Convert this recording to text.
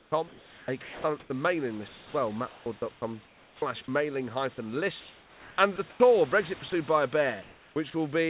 Uh, you can sign up to the mailing list as well, mattforde.com slash mailing hyphen list and the tour, Brexit Pursued by a Bear, which will be.